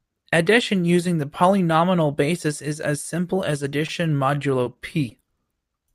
Addition using the polynomial basis is as simple as addition modulo "p".